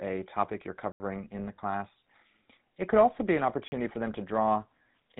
a topic you're covering in the class. It could also be an opportunity for them to draw